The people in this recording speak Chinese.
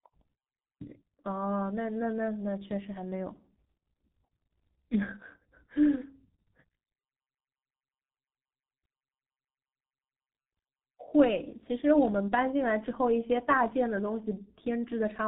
哦，那那那那确实还没有。会，其实我们搬进来之后，一些大件的东西添置的差